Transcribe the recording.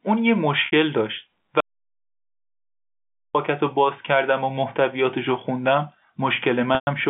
اون یه مشکل داشت و پاکت رو باز کردم و محتویاتش رو خوندم مشکل منم